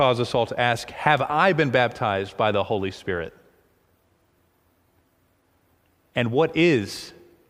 cause us all to ask Have I been baptized by the Holy Spirit? And what is